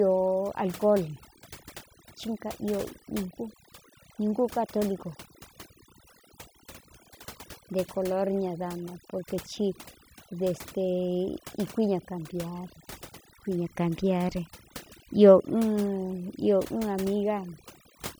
iō alcoo l í a i ñúñūngú católicu nté color ña dama porquē thí de ste ikuí ña cānpiar ikui ña cānpiar iō ɨɨn amigá